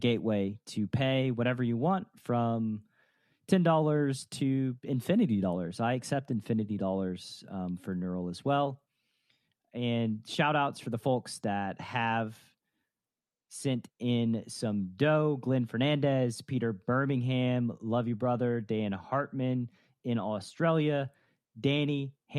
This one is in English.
gateway to pay whatever you want from $10 to infinity dollars. I accept infinity dollars um, for Neural as well. And shout outs for the folks that have sent in some dough Glenn Fernandez, Peter Birmingham, Love You Brother, Dan Hartman in Australia, Danny